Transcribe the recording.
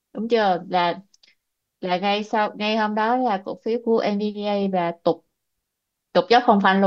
đúng chưa là là ngay sau ngay hôm đó là cổ phiếu của Nvidia là tụt tụt dốc không phanh